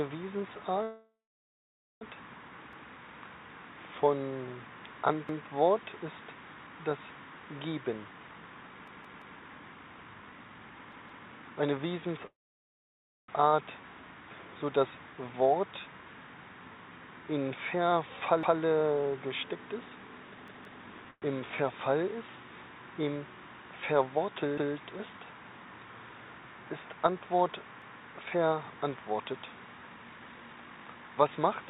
Wesensart von Antwort ist das Geben. Eine Wesensart, so das Wort in Verfalle gesteckt ist, im Verfall ist, im verwortelt ist, ist Antwort verantwortet. Was macht, dass das Wesensart,